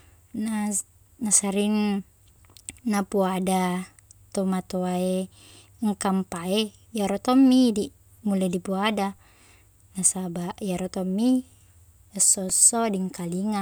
nas- nasering napuada to matoa e engka mpa e iyaro tommi idiq mulle dipoada nasabaq iyaro tommi esso-esso diengkelinga